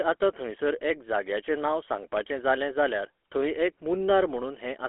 आतां थंयसर एक जाग्याचें नांव सांगपाचें जालें जाल्यार, थंय एक 'मुन्नार' म्हुणून हें